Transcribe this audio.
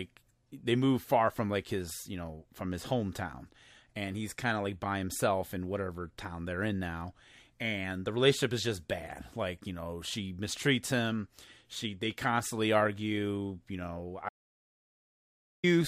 like they move far from like his, you know, from his hometown, and he's kind of like by himself in whatever town they're in now, and the relationship is just bad. Like you know, she mistreats him she they constantly argue you know i abuse